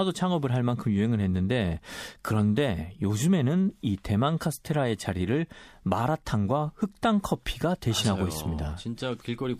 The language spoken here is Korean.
나도 창업을 할 만큼 유행을 했는데 그런데 요즘에는 이 대만 카스테라의 자리를 마라탕과 흑당 커피가 대신하고 맞아요. 있습니다. 진짜 길거리